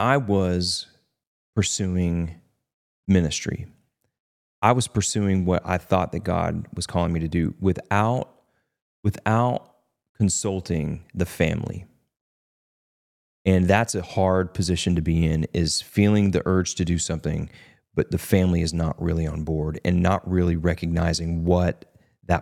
I was pursuing ministry. I was pursuing what I thought that God was calling me to do without without consulting the family. And that's a hard position to be in is feeling the urge to do something but the family is not really on board and not really recognizing what that